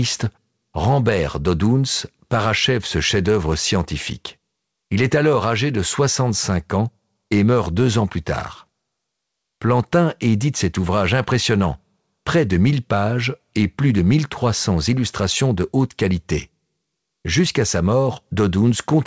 Rambert d'Oduns parachève ce chef-d'œuvre scientifique. Il est alors âgé de 65 ans et meurt deux ans plus tard. Plantin édite cet ouvrage impressionnant, près de 1000 pages et plus de 1300 illustrations de haute qualité. Jusqu'à sa mort, Doduns